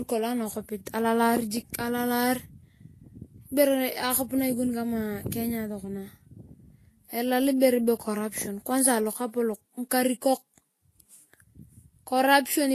kolong anakopit akop na ikoni kenya tokona elalal ibere be corruption kwansa ngikapotok corruption